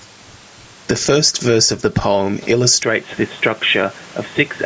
The first verse of the poem illustrates this structure of six